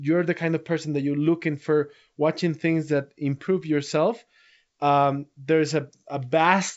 you're the kind of person that you're looking for watching things that improve yourself, um, there's a, a vast